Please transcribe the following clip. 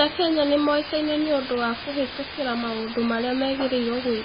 a Kenya nĩ moĩkaine nĩ ũndũ wa kũhĩtũkĩra maũndũ marĩa merĩgĩrĩirũo